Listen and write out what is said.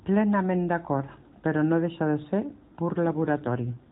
Plenament d'acord, però no deixa de ser pur laboratori.